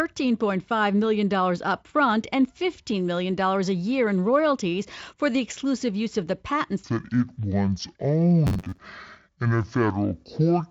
$13.5 million upfront and $15 million a year in royalties for the exclusive use of the patents that it once owned. In a federal court